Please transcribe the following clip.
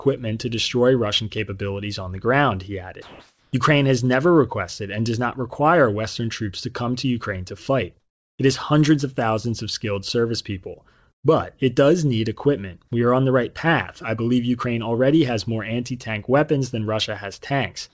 equipment to destroy Russian capabilities on the ground, he added. Ukraine has never requested and does not require Western troops to come to Ukraine to fight. It has hundreds of thousands of skilled service people. But it does need equipment. We are on the right path. I believe Ukraine already has more anti tank weapons than Russia has tanks.